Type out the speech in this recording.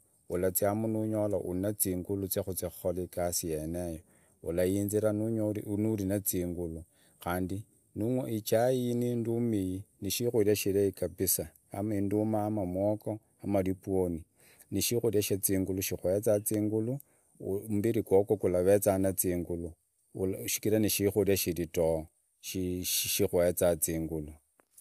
uraziamu nonyola ove nizingulu ziokokola igasi yeneyo urayinzila nuri nizingulu kandi nunywe ichai iyi ni induma iyi nishukuria ishirai sana ama induma ama umwogo ama iribwoni nishukuria shizingulu kekoheza zingulu ummbiri gugwo guraveza nizingulu shigira ni shukuria shirito.